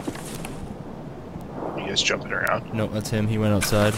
just jumping around. No, nope, that's him. He went outside.